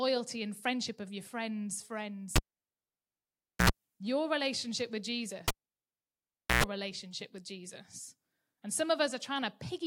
loyalty and friendship of your friend's friend's Your relationship with Jesus relationship with Jesus. And some of us are trying to